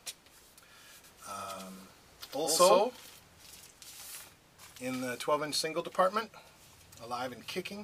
Um, also, in the 12-inch single department, Alive and Kicking.